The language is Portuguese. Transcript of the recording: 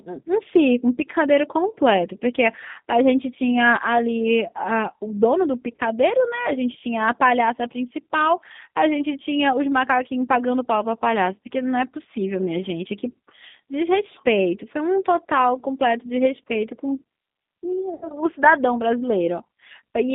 um, um circo, um picadeiro completo, porque a gente tinha ali a, o dono do picadeiro, né? A gente tinha a palhaça principal, a gente tinha os macaquinhos pagando pau pra palhaça, porque não é possível, minha gente. Que desrespeito. Foi um total completo desrespeito o cidadão brasileiro. E